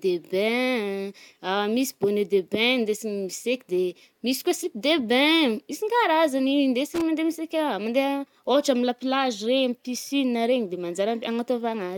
de bain, misy Bonnet de bain ndesigny miseky de misy koà slip de bain, isan-karazany i ndesigna mande miseka mandea, ôhatra amy la plage regny, piscine regny de manjary ampia-anatôvagna